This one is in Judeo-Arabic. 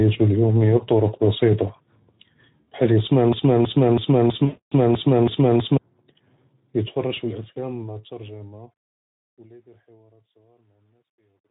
חְיַאתוּ אֶלְיוֹמִיָּה בִּטְרוּק בְּסִיטָה, בְּחָאל יִשְׁמַע וְיִתְפָּרְג' פִּי אֶלְאַפְלַאם מַע אֶתְתַּרְגֶ'מָה וְלָא יְדִיר חְוָארָאת סְעָ'אר מַע אֶלְנָאס כַּיְהְדְרוּ